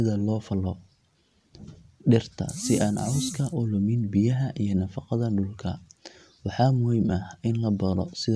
sida loo falfalo dhirta si aan cawska u lumin biyaha iyo nafaqada dhulka. Waxaa muhiim ah in la baro sida